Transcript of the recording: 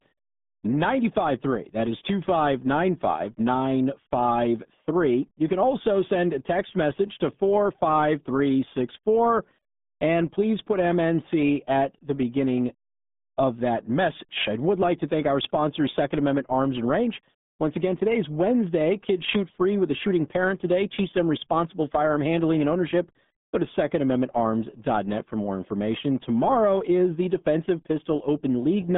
953. That is 2595 953. You can also send a text message to 45364 and please put MNC at the beginning of that message. I would like to thank our sponsors, Second Amendment Arms and Range. Once again, today's Wednesday. Kids shoot free with a shooting parent today. Teach them responsible firearm handling and ownership. Go to secondamendmentarms.net for more information. Tomorrow is the Defensive Pistol Open League